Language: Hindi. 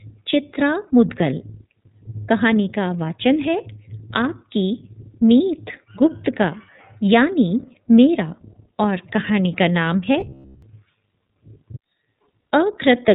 चित्रा मुदगल कहानी का वाचन है आपकी मीत गुप्त का यानी मेरा और कहानी का नाम है अकृतज्ञता